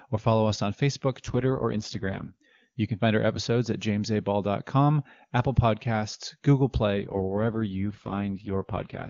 or follow us on Facebook, Twitter, or Instagram. You can find our episodes at jamesaball.com, Apple Podcasts, Google Play, or wherever you find your podcasts.